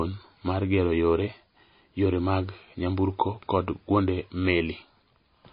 mar gero yore, yore mag nyamburko kod kuonde meli